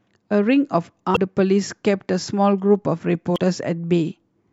a ring of armed police kept a small group of reporters at bay